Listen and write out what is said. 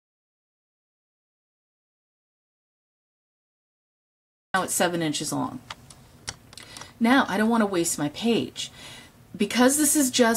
Now it's 7 inches long. Now I don't want to waste my page. Because this is just